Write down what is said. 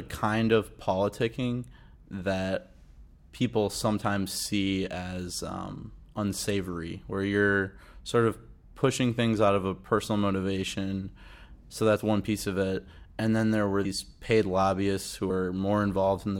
kind of politicking that people sometimes see as um, unsavory, where you're sort of pushing things out of a personal motivation. So that's one piece of it. And then there were these paid lobbyists who were more involved in the